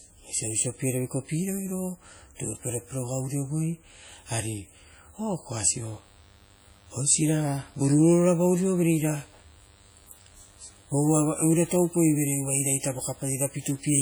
oisio ro kopiroi ra turuperopero gaurevoi urio koasio eria vuri uraura rova urovere era ovaita oirato upoivere evoa, ira ita pitupie